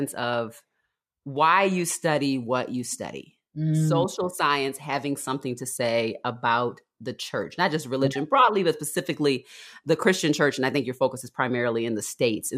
of why you study what you study. Mm. Social science having something to say about the church, not just religion broadly, but specifically the Christian church. And I think your focus is primarily in the states. And